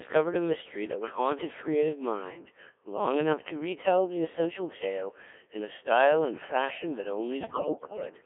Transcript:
discovered a mystery that would haunt his creative mind long enough to retell the essential tale in a style and fashion that only Poe could.